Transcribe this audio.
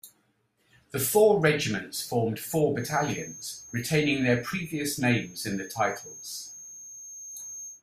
The four regiments formed four battalions, retaining their previous names in the titles.